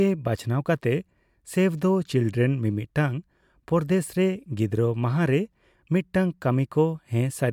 ᱜᱮ ᱵᱟᱪᱷᱱᱟᱣ ᱠᱟᱛᱮ ᱥᱮᱵᱷ ᱫᱟ ᱪᱤᱞᱰᱮᱨᱮᱱ ᱢᱤᱼᱢᱤᱫᱴᱟᱝ ᱯᱚᱨᱚᱫᱮᱥ ᱨᱮ ᱜᱤᱫᱽᱨᱟᱹ ᱢᱟᱦᱟᱨᱮ ᱢᱤᱫᱴᱟᱝ ᱠᱟᱹᱢᱤ ᱠᱚ ᱦᱮᱸ